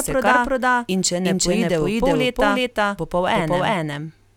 se kar proda, in če ne poide v pol leta, bo pa v enem.